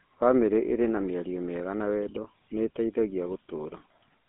Bamĩrĩ ĩrĩ na mĩario mĩega na wendo nĩ ĩteithagia gũtũũria